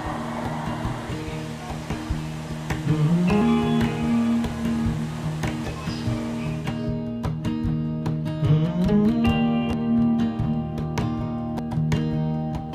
Mm-hmm.